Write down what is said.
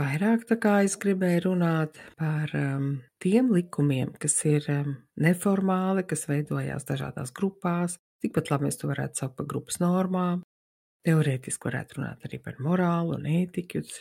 vairāk es gribēju runāt par um, tiem likumiem, kas ir um, neformāli, kas veidojās dažādās grupās. Tikpat labi mēs to varētu saukt par grupas normām. Teorētiski varētu runāt arī par morāli un ētiku, jo tas